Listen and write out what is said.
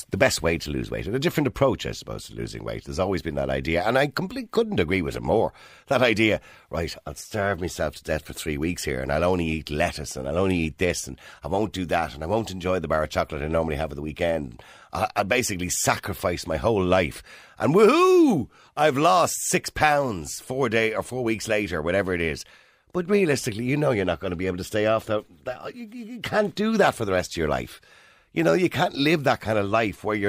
the best way to lose weight and a different approach, I suppose, to losing weight. There's always been that idea, and I completely couldn't agree with it more. That idea, right? I'll starve myself to death for three weeks here, and I'll only eat lettuce, and I'll only eat this, and I won't do that, and I won't enjoy the bar of chocolate I normally have at the weekend. I'll, basically sacrifice my whole life, and woohoo! I've lost six pounds four day or four weeks later, whatever it is. But realistically, you know you're not going to be able to stay off that. that you, you can't do that for the rest of your life. You know, you can't live that kind of life where you're